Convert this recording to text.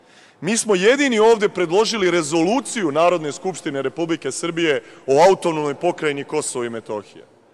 Mi smo jedini ovde predložili rezoluciju Narodne skupštine Republike Srbije o autonomnoj pokrajini Kosovo i Metohije.